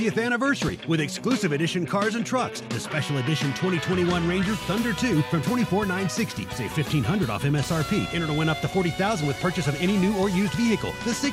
anniversary with exclusive edition cars and trucks. The special edition 2021 Ranger Thunder 2 from 24960 Save 1500 off MSRP. Enter to win up to 40000 with purchase of any new or used vehicle. The